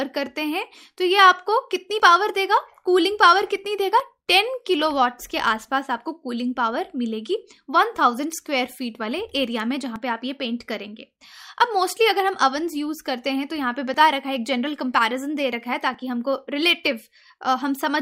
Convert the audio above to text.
करते हैं तो ये आपको कितनी पावर देगा कूलिंग पावर कितनी देगा टेन किलो वॉट्स के आसपास आपको कूलिंग पावर मिलेगी वन थाउजेंड स्क्वेयर फीट वाले एरिया में जहाँ पे आप ये पेंट करेंगे अब मोस्टली अगर हम अवन्स यूज़ करते हैं तो यहाँ पे बता रखा है एक जनरल कंपैरिजन दे रखा है ताकि हमको रिलेटिव हम समझ